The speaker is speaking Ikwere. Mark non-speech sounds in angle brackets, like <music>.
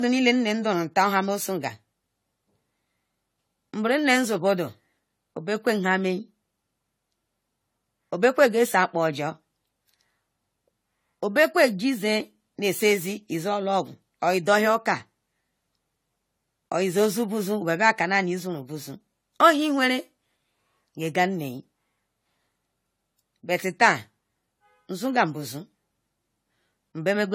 nne nu adam ye rem ohan mosogal nbro nne si bodou osakwa isan kpaju obokwe l dohiaka ohyizen dohka okaor izen zuubozun yinga nne nkwan bia kasi hin zorunbo zon ohn weren ye ngal nne bet tah <noise> nzongani bozon nben